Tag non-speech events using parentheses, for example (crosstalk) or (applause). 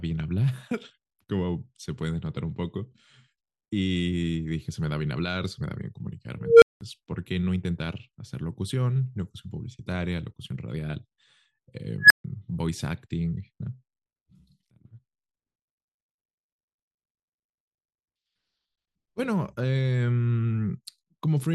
bien hablar, (laughs) como se puede notar un poco. Y dije, se me da bien hablar, se me da bien comunicarme. Entonces, ¿por qué no intentar hacer locución, locución publicitaria, locución radial, eh, voice acting? ¿no? Bueno, eh, como